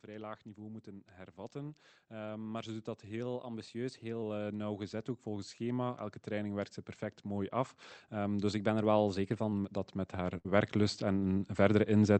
vrij laag niveau moeten hervatten. Ehm, maar ze doet dat heel ambitieus, heel nauwgezet ook volgens schema. Elke training werkt ze perfect mooi af. Ehm, dus ik ben er wel zeker van dat met haar werklust en verdere inzet,